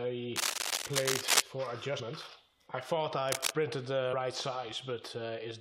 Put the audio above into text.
the plate for adjustment. I thought I printed the right size but uh, it's